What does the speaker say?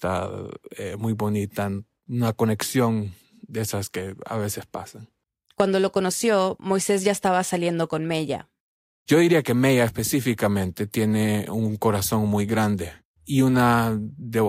amistad eh, muy bonita, una conexión de esas que a veces pasan. Cuando lo conoció, Moisés ya estaba saliendo con Mella. Yo diría que Mella específicamente tiene un corazón muy grande y una devoción,